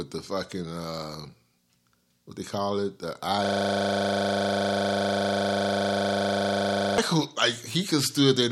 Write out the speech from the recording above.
with the fucking uh, what they call it, the IV Michael like he could stood there in